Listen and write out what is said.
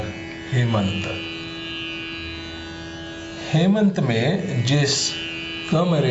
हेमंत हेमंत में जिस कम